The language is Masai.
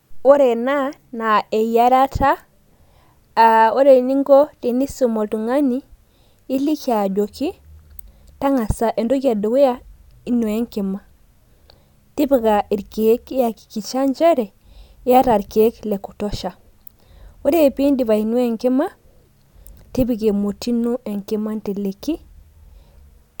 ore ena naa eyiarata, ore eninko tenusum oltyngani naa iliki ajoki, tang'asa ee dukuya inuaa enkima, tipika irkeek iyakikisha nchere iyata irkeek le kutosha. ore pee iidipi ainua enkima tipika emoti ino enkima inteleki,